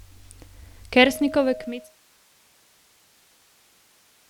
Kersnikove Kmetske slike, Jara gospoda.